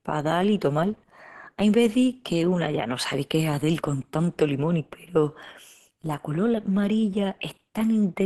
pa dal i tomal. Ain vezis que una ya no sabi que hazel con tantus limonis peru la colol marilla es tan intesa